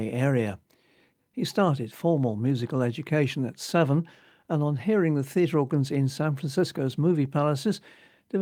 Area. He started formal musical education at seven and, on hearing the theatre organs in San Francisco's movie palaces,